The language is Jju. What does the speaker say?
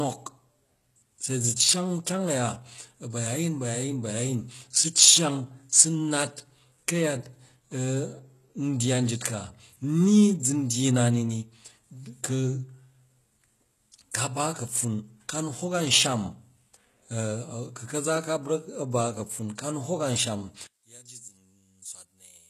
nik, se za cyang kyang a̱ya abaya yin, ba̱ ya yin, ba̱ ya yan, za cyang sa nat ka̱yat ndyya ryit ka, ni zan dyyi na nini ku ka ba ka̱pffan, ka nu hok a̱nsham, kuka̱za ka a̱ brak a̱ ba ka̱pffun ka nu hok a̱nsham yyaji zan swat ni?